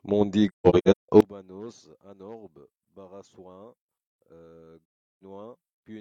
Mendigorría, Obanos, Añorbe, Barásoain, Garínoain,